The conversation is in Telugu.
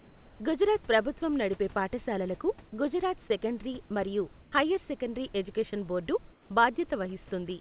గుజరాత్ ప్రభుత్వం నడిపే పాఠశాలలకు గుజరాత్ సెకండరీ మరియు హయ్యర్ సెకండరీ ఎడ్యుకేషన్ బోర్డు బాధ్యత వహిస్తుంది.